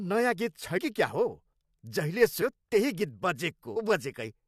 नयाँ गीत छैन कि क्या हो! जहिल्यै सुन्यो त्यही गीत बजेको बजेकै।